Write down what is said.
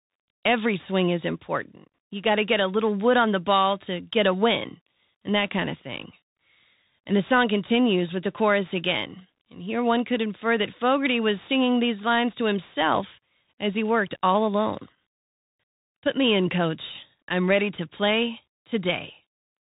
Every swing is important. You got to get a little wood on the ball to get a win, and that kind of thing. And the song continues with the chorus again. And here one could infer that Fogerty was singing these lines to himself as he worked all alone. Put me in, coach. I'm ready to play today.